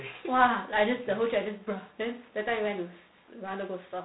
!wah! like just the whole trip I just bre then that time we went to s~ we want to go surf